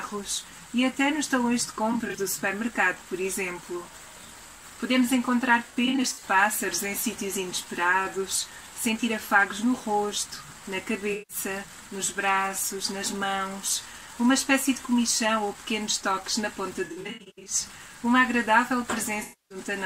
carros e até nos talões de compras do supermercado, por exemplo. Podemos encontrar penas de pássaros em sítios inesperados, sentir afagos no rosto, na cabeça, nos braços, nas mãos, uma espécie de comichão ou pequenos toques na ponta do nariz uma agradável presença junto a